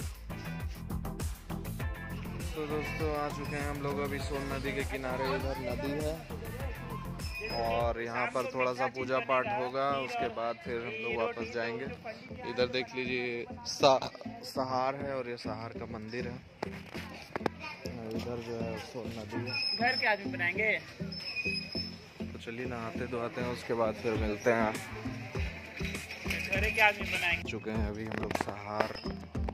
तो दोस्तों आ चुके हैं हम लोग अभी सोन नदी के किनारे इधर नदी है और यहाँ पर थोड़ा सा पूजा पाठ होगा उसके बाद फिर हम लोग वापस जाएंगे इधर देख लीजिए सहार है और ये सहार का मंदिर है इधर जो है सोन नदी है घर के आदमी बनाएंगे तो चलिए नहाते धोते हैं उसके बाद फिर मिलते हैं घर के आदमी बनाएंगे चुके हैं अभी हम लोग सहार